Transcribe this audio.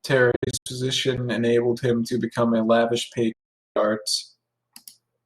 Terray's position enabled him to become a lavish patron arts.